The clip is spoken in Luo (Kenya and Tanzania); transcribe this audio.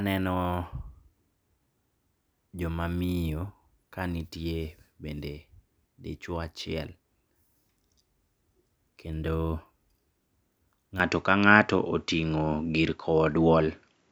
aneno jomamiyo kanitie bende dichuo achiel, kendo ng'ato kang'ato oting'o gir kowo duol,